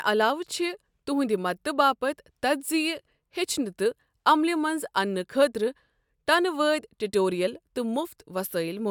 علاوٕ چھِ تُہٕنٛدِ مدتہٕ باپتھ تجزِیہ ہیٚچھنہٕ تہٕ عملہِ منٛز انٛنہٕ خٲطرٕ ٹَنہٕ واد ٹیٛوٗٹورِیل تہٕ مُفٕت وَسٲیِل